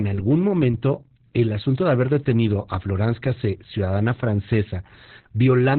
en algún momento el asunto de haber detenido a Florence C. ciudadana francesa, violándole